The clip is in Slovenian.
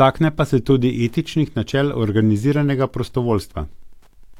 Dotakne pa se tudi etičnih načel organiziranega prostovoljstva.